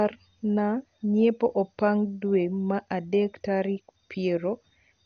nar nyiepo apange dwe mar adek taril pier